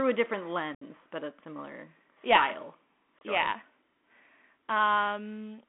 a different lens, but a similar style. Yeah. Story. Yeah. Um.